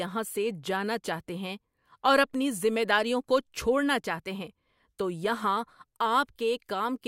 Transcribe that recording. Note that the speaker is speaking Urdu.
یہاں سے جانا چاہتے ہیں اور اپنی ذمہ داریوں کو چھوڑنا چاہتے ہیں تو یہاں آپ کے کام